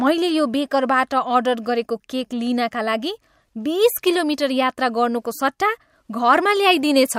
मैले यो बेकरबाट अर्डर गरेको केक लिनाका लागि बिस किलोमिटर यात्रा गर्नुको सट्टा घरमा ल्याइदिनेछ।